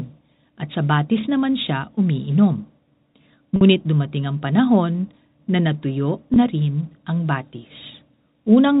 at sa batis naman siya umiinom. Ngunit dumating ang panahon na natuyo na rin ang batis. Unang